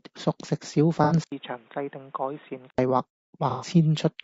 熟食小販市場制訂改善計劃或遷出